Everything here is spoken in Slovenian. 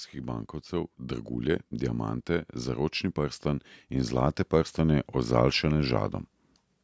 bankovcev, dragulje, diamante, zaročni prstan in zlate prstane, ozaljšane z žadom.